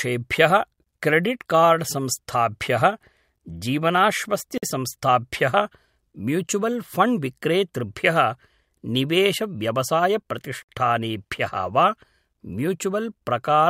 अधिकोषेभ्यः credit card संस्थाभ्यः जीवनाश्वस्तिसंस्थाभ्यः mutual फ़ण्ड्विक्रेतृभ्यः, निवेशव्यवसायप्रतिष्ठानेभ्यः वा म्यूचुवल्‌प्रकारनिधीन्